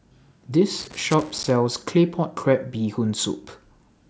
This Shop sells Claypot Crab Bee Hoon Soup